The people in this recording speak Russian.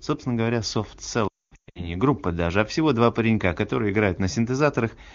Собственно говоря, Soft Cell и не группа даже, а всего два паренька, которые играют на синтезаторах